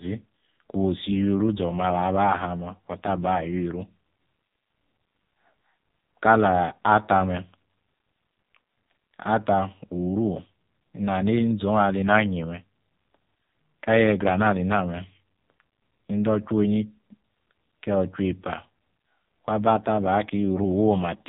zi, kun si wiru zorme alaa'haa'me ‘Waba ‘awi- yiru. kale ata me, wuru inaneziown ana nyime kali yegra na aliname; yende. otwa onyi ke otua epa wa ba atar awa kabiru awa ati